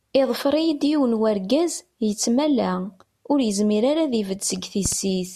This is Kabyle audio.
Iḍfer-iyi-d yiwen urgaz, yettmala, ur yezmir ara ad ibedd seg tissit.